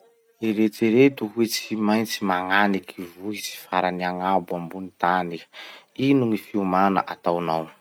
Eritsereto hoe tsy maintsy magnaniky vohitsy farany agnabo ambony tany iha. Ino gny fiomana ataonao?